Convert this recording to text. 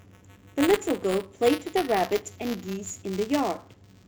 the little girl played to the rabbit and geese in the yard